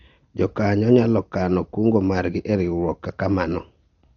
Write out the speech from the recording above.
Jokanyo nyalo kano kungo margi e riwruok kaka mano